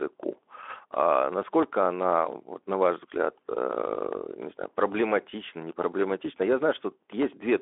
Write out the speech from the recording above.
языку. А насколько она, вот, на ваш взгляд, э, не знаю, проблематична, не проблематична? Я знаю, что есть две